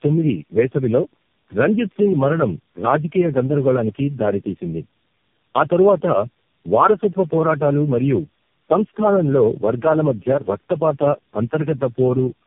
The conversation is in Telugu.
తొమ్మిది వేసవిలో రంజిత్ సింగ్ మరణం రాజకీయ గందరగోళానికి దారితీసింది, ఆ తరువాత వారసత్వ పోరాటాలు మరియు సంస్థానంలో వర్గాల మధ్య రక్తపాత అంతర్గత పోరు